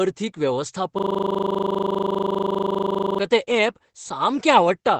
अर्थीक वेवस्थापन म्हाका तें ऍप सामकें आवडटा.